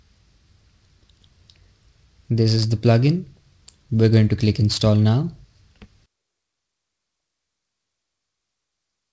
this is the plugin we're going to click install now